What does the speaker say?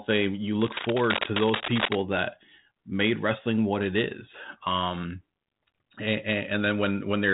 of Fame, you look forward to those people that made wrestling what it is. Um, and, and, then when when they're